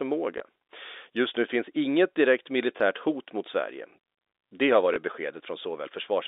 förmåga. Just nu finns inget direkt militärt hot mot Sverige. Det har varit beskedet från såväl